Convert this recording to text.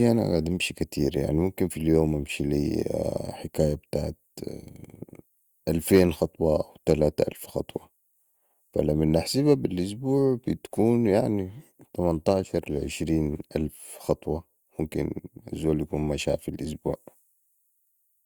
أنا قعد امشي كتير يعني يمكن في اليوم امشي لي حكايه بتاعت الفين خطوه او تلاته ألف خطوه فلمن نحسبا بي الاسبوع بتكون يعني تمنطاشر لي عشرين ألف خطوة ممكن الزول يكون مشاها في الأسبوع